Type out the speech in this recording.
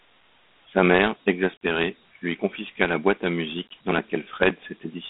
Sa mère, exaspérée, lui confisqua la boîte à musique dans laquelle Fred s'était